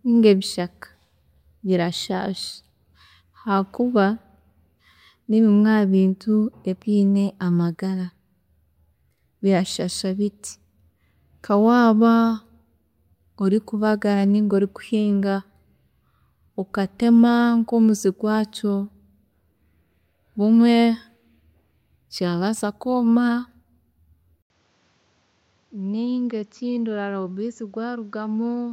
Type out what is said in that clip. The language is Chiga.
ninga ebishaka birashaasha hakuba nibimwe habintu ebiine amagara. Birashaasha biti, nka waaba ori kubagara ninga ori kuhinga okatema nkomuzi gwaakyo bumwe kirabaasa kwooma ninga ekindi orareeba orwiizi rwarugamu,